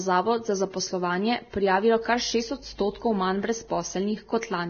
zavod za zaposlovanje prijavilo kar šest odstotkov manj brezposelnih, kot